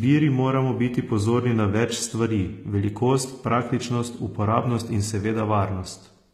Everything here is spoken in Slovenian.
izbiri moramo biti pozorni na več stvari, velikost, praktičnost, uporabnost in seveda varnost.